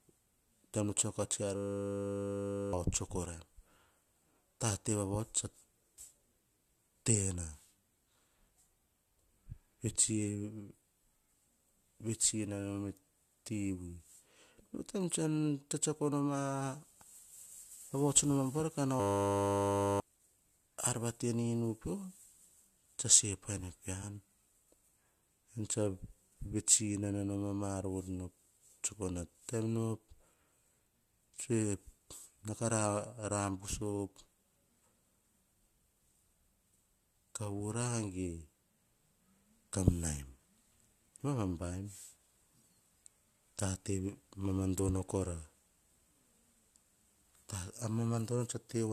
taim no tsiako tsi ar vahots sako raim. Tate vavahots tsa tena. Vets i-vets ina nom ar tevui. tsetsiako noma vahots nora nu ambuar, ka nao ar vati ninu pio, tse se pano pean. Ean tsa vets enana nom a ma ar vori tsetsakona, taim no tsoe nakaram, ram buso, kabura ge, kam naim, mamam baim. Tate mamadono kora. A mamadono tsa te voa